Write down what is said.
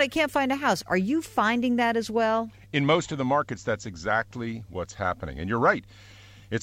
I can't find a house. Are you finding that as well? In most of the markets, that's exactly what's happening. And you're right it's